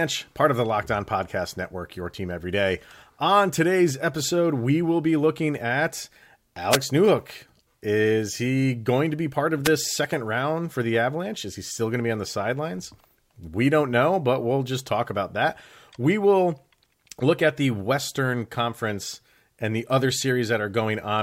part of the Locked On Podcast Network, your team every day. On today's episode, we will be looking at Alex Newhook. Is he going to be part of this second round for the Avalanche? Is he still going to be on the sidelines? We don't know, but we'll just talk about that. We will look at the Western Conference and the other series that are going on